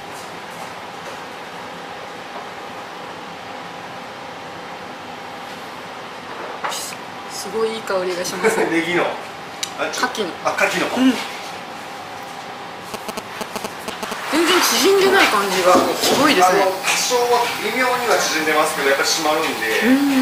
すごいいい香りがします、ね、ネギの牡蠣のあ牡蠣の、うん、全然縮んでない感じがすごいですね多少は微妙には縮んでますけどやっぱり締まるんで、うん